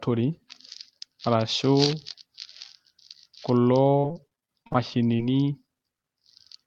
factory arashu kulo mashinini